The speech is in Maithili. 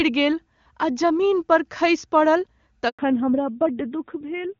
गेल आ जमीन पर खसि पड़ल तखन हमरा बड्ड दुख भेल।